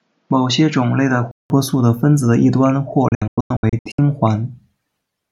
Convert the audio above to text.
某些种类的胡萝卜素的分子的一端或两端为烃环。